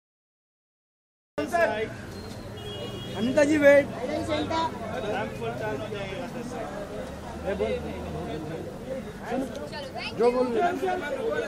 bouncer Anita ji wait जो बोल